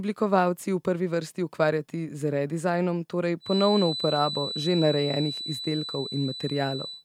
oblikovalci v prvi vrsti ukvarjati z redizajnom, torej ponovno uporabo že narejenih izdelkov in materialov?